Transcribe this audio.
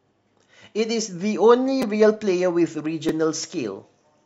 it is the only real player with regional scale